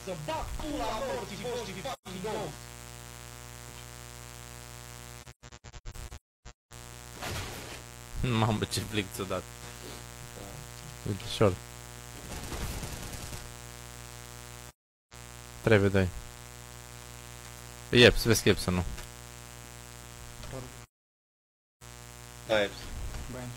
să bag pula la morții voștri fucking dogs. Mamă, ce flic ți o dat. Da. Uite, short. trebuie, dai. Ieps, vezi că Ieps nu. Da, Ieps. Bench.